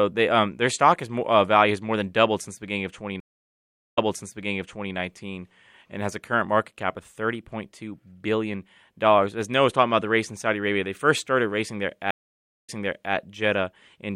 they, um, their stock is more, uh, value has more than doubled since the beginning of 2019 and has a current market cap of $30.2 billion. As Noah was talking about the race in Saudi Arabia, they first started racing there at Jeddah in